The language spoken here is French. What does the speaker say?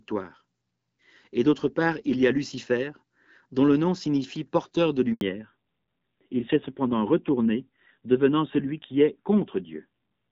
victoire. Et d'autre part, il y a Lucifer, dont le nom signifie porteur de lumière. Il s'est cependant retourné, devenant celui qui est contre Dieu.